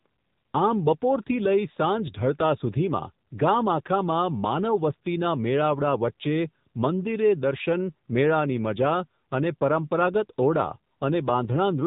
આમ બપોરથી લઇ સાંજ ઢળતા સુધીમાં ગામ આખામાં માનવવસ્તીના મેળાવડા વચ્ચે મંદિરે દર્શન, મેળાની મઝા અને પરંપરાગત ઓડા અને બાંધણા